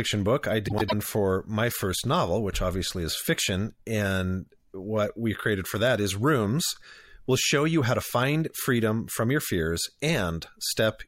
book. I did one for my first novel, which obviously is fiction. And what we created for that is rooms will show you how to find freedom from your fears and step